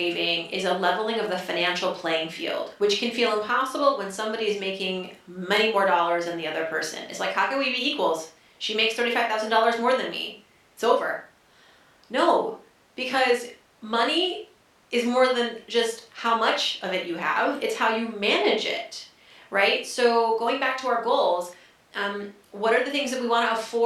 craving is a leveling of the financial playing field, which can feel impossible when somebody is making many more dollars than the other person. It's like, how can we be equals? She makes $35,000 more than me. It's over. No, because money is more than just how much of it you have, it's how you manage it, right? So, going back to our goals, um, what are the things that we want to afford